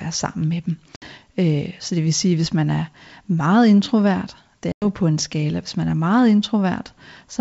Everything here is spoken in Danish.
at være sammen med dem. Øh, så det vil sige, hvis man er meget introvert, det jo på en skala. Hvis man er meget introvert, så